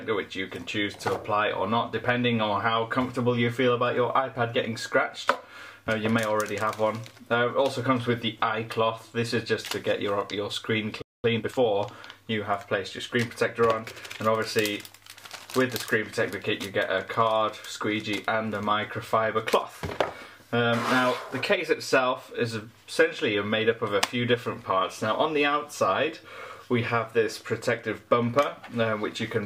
which you can choose to apply or not depending on how comfortable you feel about your iPad getting scratched. Uh, you may already have one. Uh, it also comes with the eye cloth. This is just to get your, your screen clean before you have placed your screen protector on and obviously with the screen protector kit you get a card, squeegee and a microfiber cloth. Um, now the case itself is essentially made up of a few different parts. Now on the outside we have this protective bumper uh, which you can